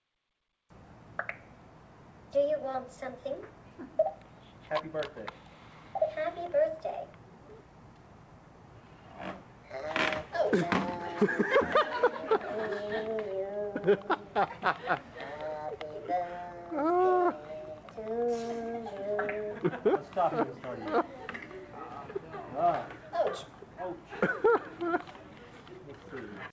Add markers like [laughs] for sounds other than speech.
Do you want something? Happy birthday. Happy birthday. Oh. Let's oh. stop Ouch. [laughs] Ouch. Let's see.